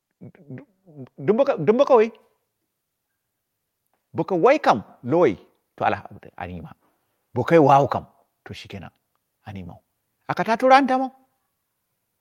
d d dimboko dimbo ko woi boka wai kam lowoi, to alhamdu au yina bakai wai kam to shikenan an yimau, aka ta toro an tamau,